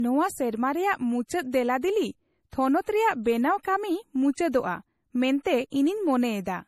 ᱱᱚᱣᱟ ᱥᱮᱨᱢᱟ ᱨᱮᱭᱟᱜ ᱢᱩᱪᱟᱹᱫ ᱫᱮᱞᱟᱫᱤᱞᱤ ᱛᱷᱚᱱᱚᱛ ᱨᱮᱭᱟᱜ ᱵᱮᱱᱟᱣ ᱠᱟᱹᱢᱤ ᱢᱩᱪᱟᱹᱫᱚᱜᱼᱟ ᱢᱮᱱᱛᱮ ᱤᱧᱤᱧ ᱢᱚᱱᱮᱭᱮᱫᱟ ᱾